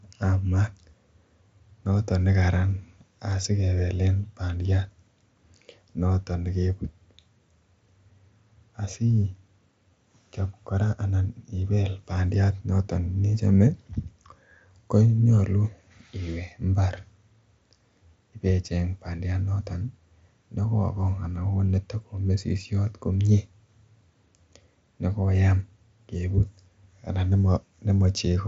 ab maat noton nekaran asikebelen bandiat noton ne kebut asi ichob kora anan ibel bandiat noton ne nechome konyolu iwe mbar ibecheng bandiandanato nekokong anan neto ko mesisyot komie nekoyam kebut anan Nemo cheko